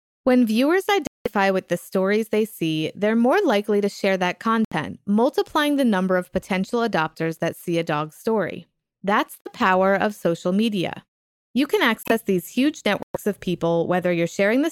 When viewers identify with the stories they see, they're more likely to share that content, multiplying the number of potential adopters that see a dog story. That's the power of social media. You can access these huge networks of people whether you're sharing the